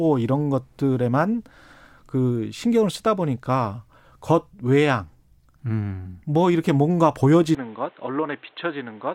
이런 것들에만 그 신경을 쓰다 보니까 겉 외양 음. 뭐 이렇게 뭔가 보여지는 것, 언론에 비춰지는 것,